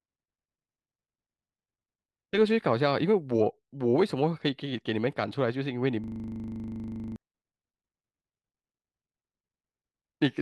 这个最搞笑啊因为我我为什么可以可以给你们赶出来，就是因为你们你